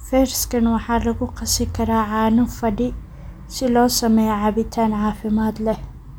Fersken waxaa lagu qasi karaa caano fadhi si loo sameeyo cabitaan caafimaad leh.